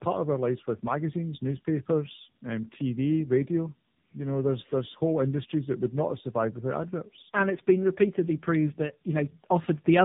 part of our lives with magazines, newspapers, um, TV, radio. You know, there's there's whole industries that would not have survived without adverts. And it's been repeatedly proved that you know offered the